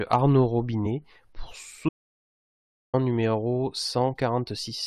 Arnaud Robinet, pour soutenir numéro cent quarante-six.